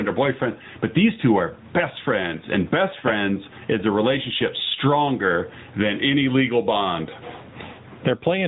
or boyfriend, but these two are best friends, and best friends is a relationship stronger than any legal bond. They're playing